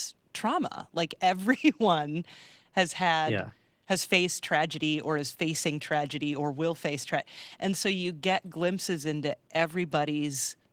trauma. Like everyone has had yeah. has faced tragedy or is facing tragedy or will face tragedy. And so you get glimpses into everybody's